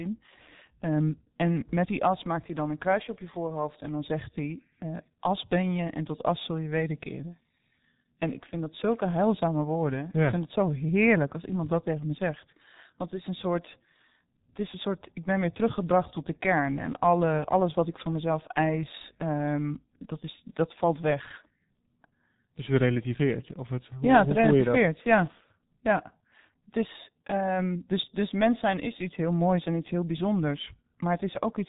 in. Ehm, en met die as maakt hij dan een kruisje op je voorhoofd en dan zegt hij, as ben je en tot as zul je wederkeren. En ik vind dat zulke heilzame woorden. Ik vind het zo heerlijk als iemand dat tegen me zegt. Want het is een soort. Het is een soort. Ik ben weer teruggebracht tot de kern. En alle, alles wat ik van mezelf eis, ehm, dat, is, dat valt weg. Dus het relativeert. Of het, hoe, ja, het hoe relativeert, ja. Ja. Het is, ehm, dus, dus mens zijn is iets heel moois en iets heel bijzonders maar het is ook iets